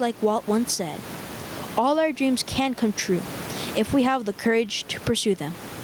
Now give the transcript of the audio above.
like Walt once said, all our dreams can come true if we have the courage to pursue them.